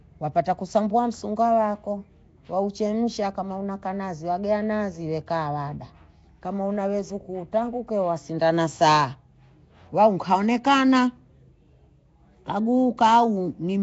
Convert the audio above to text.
wapata kusambua msunga wako, wauchemsha kama una kanazi wagea nazi wekaa wada kama unawezi uutanguke wasindanasaa, waunkanenkaha aguu kau ni